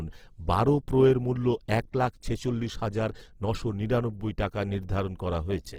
বারো প্রোয়ের মূল্য এক লাখ ছেচল্লিশ হাজার নশো নিরানব্বই টাকা নির্ধারণ করা হয়েছে